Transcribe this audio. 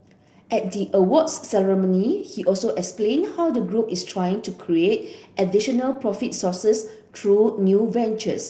at the awards ceremony he also explained how the group is trying to create additional profit sources through new ventures